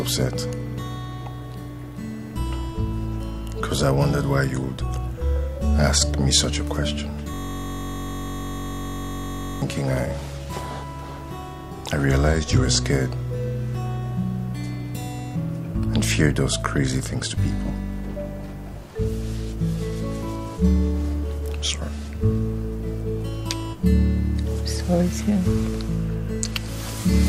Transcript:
upset. Because I wondered why you would ask me such a question. thinking, I, I realized you were scared fear does crazy things to people. Sorry. Sorry, too.